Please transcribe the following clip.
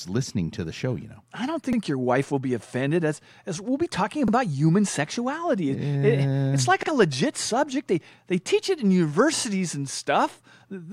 listening to the show. You know, I don't think your wife will be offended, as as we'll be talking about human sexuality. It, it, it's like a legit subject. They they teach it in universities and stuff